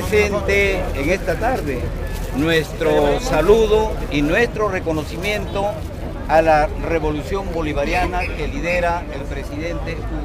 presente en esta tarde nuestro saludo y nuestro reconocimiento a la revolución bolivariana que lidera el presidente Hugo